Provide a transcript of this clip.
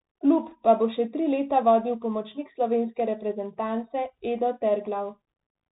Klub pa bo še tri leta vodil pomočnik slovenske reprezentance Edo Terglav.